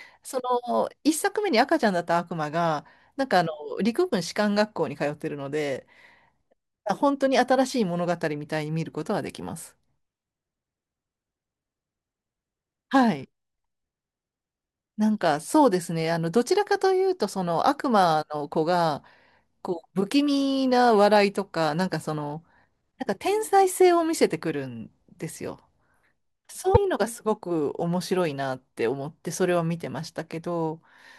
その1作目に赤ちゃんだった悪魔が、なんかあの、陸軍士官学校に通ってるので、あ本当に新しい物語みたいに見ることはできます。はい。なんかそうですね、あの、どちらかというと、その悪魔の子が、こう、不気味な笑いとか、なんかその、なんか天才性を見せてくるんですよ。そいうのがすごく面白いなって思ってそれを見てましたけど、